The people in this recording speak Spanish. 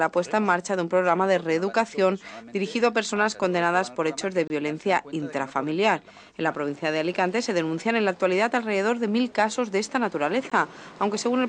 la puesta en marcha de un programa de reeducación dirigido a personas condenadas por hechos de violencia intrafamiliar. En la provincia de Alicante se denuncian en la actualidad alrededor de mil casos de esta naturaleza, aunque según el